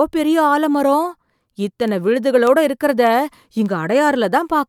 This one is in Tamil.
பெரிய ஆலமரம்... இத்தன விழுதுகளோடு இருக்கறத, இங்க அடையாறுலதான்